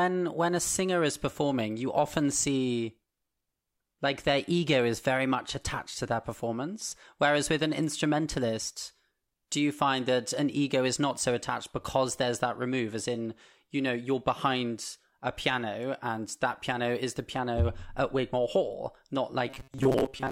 when when a singer is performing, you often see like their ego is very much attached to their performance, whereas with an instrumentalist, do you find that an ego is not so attached because there's that remove, as in you know you're behind a piano and that piano is the piano at Wigmore Hall, not like your